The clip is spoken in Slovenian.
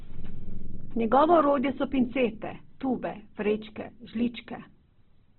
Njegovo orodje so pincete, tube, vrečke, žličke.